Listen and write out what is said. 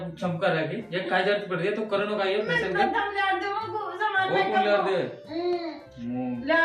चमका रह के ये काजर पड़ तो दे हम्म। तो करनो का ये फैशन कर तुम लाड दो को सामान में को लाड दे ले